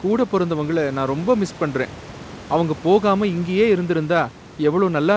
என்கூடப் பொறந்தவங்கள நான் ரொம்ப மிஸ் பண்றேன். அவங்க போகாம இங்கேயே இருந்திருந்தா எவ்வளவு நல்லா